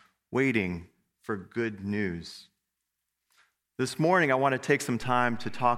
waiting for good news. This morning, I want to take some time to talk